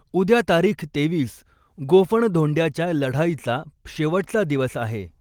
उद्या तारीख तेवीस गोफणधोंड्याच्या लढाईचा शेवटचा दिवस आहे.